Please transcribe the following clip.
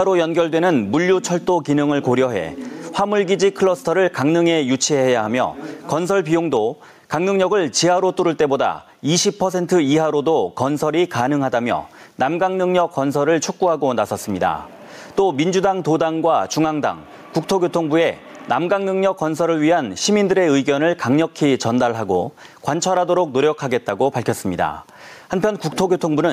연결되는 물류철도 기능을 고려해 화물기지 클러스터를 강릉에 유치해야 하며 건설 비용도 강릉역을 지하로 뚫을 때보다 20% 이하로도 건설이 가능하다며 남강릉역 건설을 촉구하고 나섰습니다. 또 민주당 도당과 중앙당, 국토교통부에 남강능력 건설을 위한 시민들의 의견을 강력히 전달하고 관철하도록 노력하겠다고 밝혔습니다. 한편 국토교통부는